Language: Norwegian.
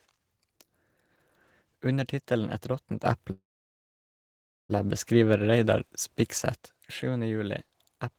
Under tittelen "Et råttent eple" beskriver Reidar Spigseth 7. juli